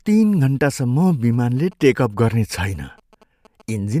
तिन घन्टासम्म विमानले टेक अफ गर्ने छैन। इन्जिनमा